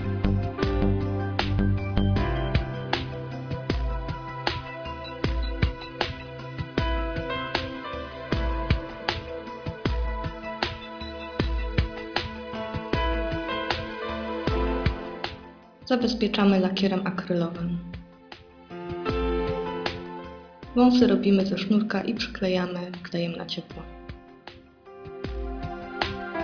Zabezpieczamy lakierem akrylowym. Wąsy robimy ze sznurka i przyklejamy klejem na ciepło.